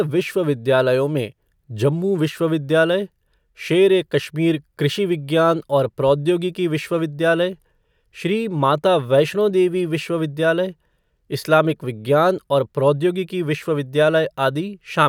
विश्वविद्यालयों में जम्मू विश्वविद्यालय, शेर ए कश्मीर कृषि विज्ञान और प्रौद्योगिकी विश्वविद्यालय, श्री माता वैष्णो देवी विश्वविद्यालय, इस्लामिक विज्ञान और प्रौद्योगिकी विश्वविद्यालय, आदि